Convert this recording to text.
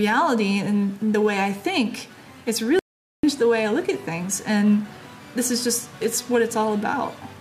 reality and the way I think. It's really changed the way I look at things. And this is just, it's what it's all about,